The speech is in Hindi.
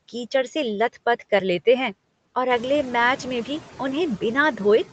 कीचड़ से लथपथ कर लेते हैं औरअगले मैच में भी उन्हें बिना धोए